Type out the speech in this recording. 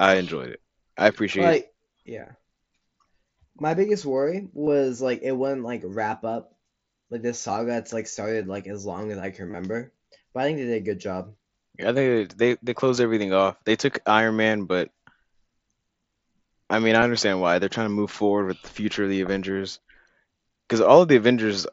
I enjoyed it. I appreciate like, it. Yeah. My biggest worry was like it wouldn't like wrap up like this saga. It's like started like as long as I can remember, but I think they did a good job. I think they they closed everything off. They took Iron Man, but I mean, I understand why they're trying to move forward with the future of the Avengers because all of the Avengers